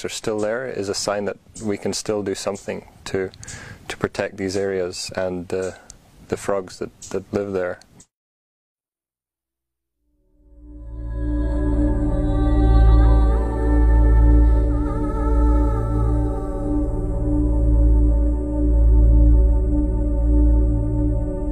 are still there is a sign that we can still do something to to protect these areas and the, uh, the frogs that, that live there.